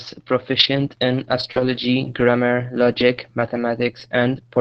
proficient in astrology, grammar, logic, mathematics and